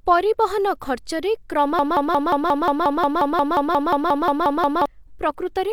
ପରିବହନ ଖର୍ଚ୍ଚରେ କ୍ରମାଗତ ପ୍ରକୃତରେ